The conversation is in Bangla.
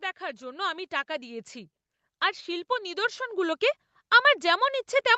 দেখার জন্য আমি টাকা দিয়েছি, আর শিল্প নিদর্শনগুলোকে আমার যেমন ইচ্ছা তেমন